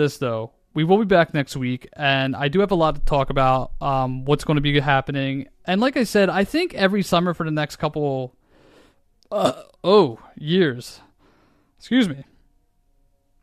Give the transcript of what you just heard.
this though. We will be back next week, and I do have a lot to talk about. Um, what's going to be happening, and like I said, I think every summer for the next couple, uh, oh years, excuse me.